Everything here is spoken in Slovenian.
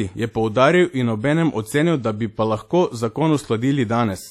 je poudaril in obenem ocenil, da bi pa lahko zakon uskladili danes.